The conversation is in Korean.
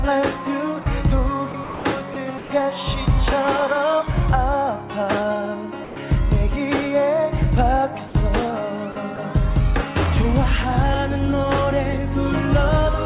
말투 독이 묻은 가시처럼 아파 내 귀에 박혀서 좋아하는 노래 불러도